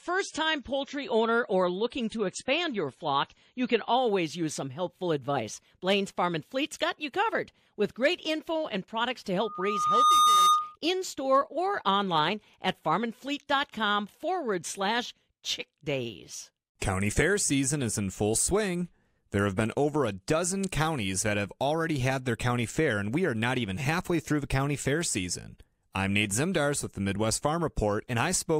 first time poultry owner or looking to expand your flock, you can always use some helpful advice. Blain's Farm and Fleet's got you covered with great info and products to help raise healthy birds in store or online at farmandfleet.com forward slash chick days. County fair season is in full swing. There have been over a dozen counties that have already had their county fair, and we are not even halfway through the county fair season. I'm Nate Zimdars with the Midwest Farm Report, and I spoke